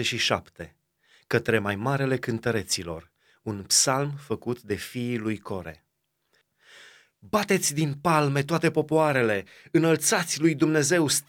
47, către mai marele cântăreților, un psalm făcut de fiii lui Core. Bateți din palme toate popoarele, înălțați lui Dumnezeu